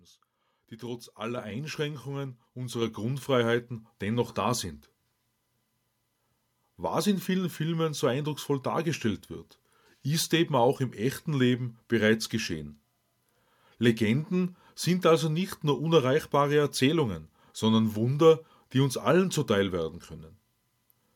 die trotz aller Einschränkungen unserer Grundfreiheiten dennoch da sind. Was in vielen Filmen so eindrucksvoll dargestellt wird, ist eben auch im echten Leben bereits geschehen. Legenden sind also nicht nur unerreichbare Erzählungen, sondern Wunder, die uns allen zuteil werden können.